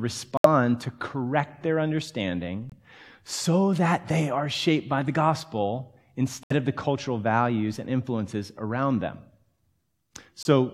respond to correct their understanding so that they are shaped by the gospel instead of the cultural values and influences around them. So,